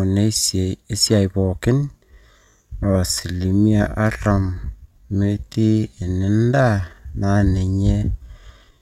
esiai pooki o asilimia artam metii enendaa na ninye